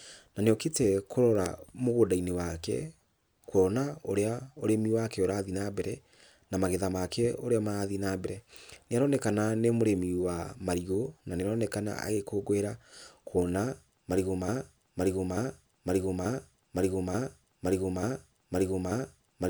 na nĩokĩte kũrora mũgũnda-inĩ wake kuona ũrĩa ũrĩmi wake ũrathiĩ na mbere, na magetha make ũrĩa marathiĩ na mbere. Nĩaronekana nĩ mũrĩmi wa marigũ na nĩaronekana agĩkũngũĩra kuona marigũ